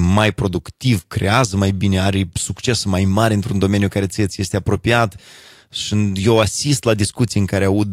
mai productiv, creează mai bine, are succes mai mare într-un domeniu care ție ți este apropiat. Și eu asist la discuții în care aud